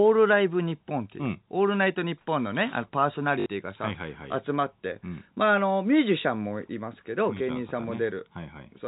オールライブ日本っていう、うん、オールナイト日本のね、あのパーソナリティがさ、はいはいはい、集まって、うん、まああの、ミュージシャンもいますけど、芸人さんも出る、ねはいはい、そ